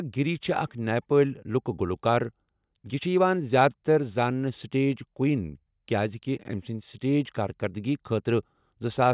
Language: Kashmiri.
گِری چھےٚ اَکھ نیپٲلی لُکہٕ گلوٗکار یہِ چھےٚ یوان زیٛادٕ تر زانٔنہٕ سٹیج کوئن کیازِ کہِ أمی سٕنٛدی سٹیج کارکردگی خٲطرٕ زٕساس